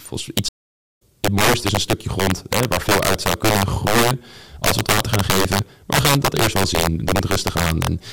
volgens iets... Het mooiste is een stukje grond hè, waar veel uit zou kunnen groeien als we het water gaan geven. Maar we gaan dat eerst wel zien. Doe het rustig aan. En